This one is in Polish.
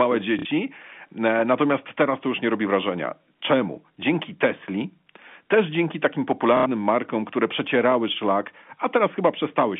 małe dzieci, e, natomiast teraz to już nie robi wrażenia. Czemu? Dzięki Tesli, też dzięki takim popularnym markom, które przecierały szlak, a teraz chyba przestały